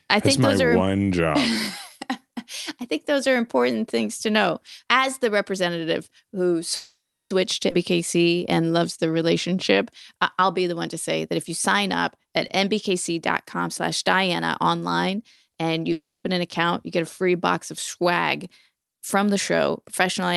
That's think those my are... one job. I think those are important things to know. As the representative who switched to NBKC and loves the relationship, I'll be the one to say that if you sign up at nbkc.com slash Diana online and you an account, you get a free box of swag from the show, Professional